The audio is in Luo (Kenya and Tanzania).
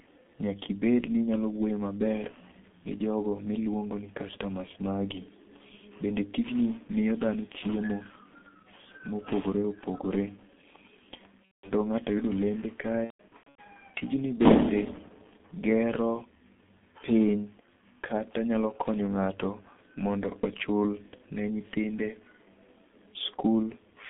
nyaka ibedni inyalo wuoyo maber gi jogo milwuongo ni customers magi. Bende tijni mio dhano chiemo mopogore opogore, kendo ng'ato yudo olembe kae. Tijni bende gero piny kata nyalo konyo ng'ato mondo ochul ne nyithinde skul